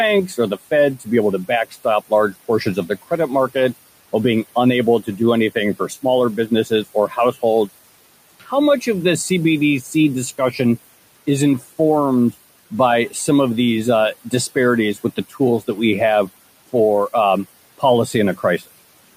banks or the Fed to be able to backstop large portions of the credit market while being unable to do anything for smaller businesses or households. How much of the CBDC discussion is informed by some of these uh, disparities with the tools that we have for um, policy in a crisis?